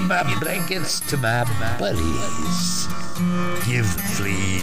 my blankets to my buddies. Give the fleas